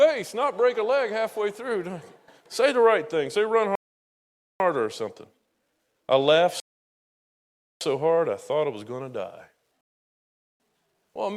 base, not break a leg halfway through. Say the right thing. Say run harder or something. I laughed so hard I thought I was going to die. Well, a